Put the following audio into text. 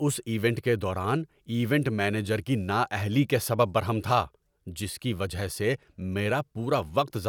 اس event کے دوران event manager کی نااہلی کے سبب برہم تھا جس کی وجہ سے میرا پورا وقت